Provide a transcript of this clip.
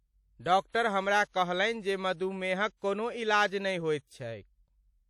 Doctor हमरा कहलनि जे मधुमेहक कोनो इलाज नहि होइत छैक।